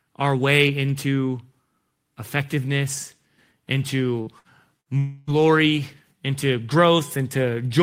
our way into effectiveness, into more glory, into growth, into